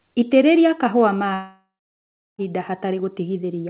Itĩrĩria kahũa maĩ mahinda hatarĩ gũtigithĩria.